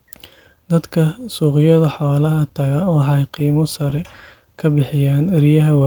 Dadka suuqyada xoolaha tagaa waxay qiimo sare ka bixiyaan riyaha